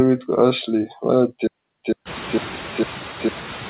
witwa Ashley bayateye